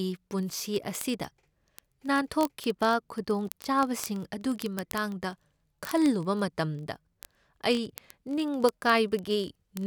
ꯄꯨꯟꯁꯤ ꯑꯁꯤꯗ ꯅꯥꯟꯊꯣꯛꯈꯤꯕ ꯈꯨꯗꯣꯡꯆꯥꯕꯁꯤꯡ ꯑꯗꯨꯒꯤ ꯃꯇꯥꯡꯗ ꯈꯜꯂꯨꯕ ꯃꯇꯝꯗ ꯑꯩ ꯅꯤꯡꯕ ꯀꯥꯏꯕꯒꯤ